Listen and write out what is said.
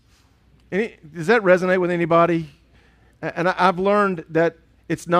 Any, does that resonate with anybody? And I, I've learned that it's